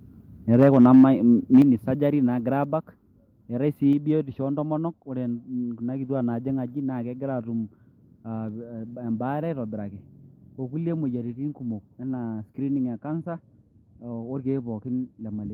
,eetae kuna mini surgery naagirai aabak ,eetae sii biotisho oontomonok ,ore kuna kituaak naajing aji naa kegira atu um ebaare aitobiraki ,okulie moyiaritin kumok anaa screening e cancer urh orkieek pookin le